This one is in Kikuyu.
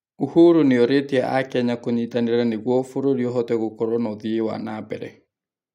Uhuru nĩorĩtie akenya kũnyitanĩra nĩguo bũrũri ũhote gũkorwo na ũthii wa na mbere.